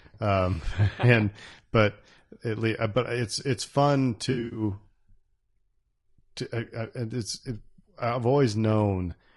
um, and but at least uh, but it's it's fun to to uh, uh it's it, I've always known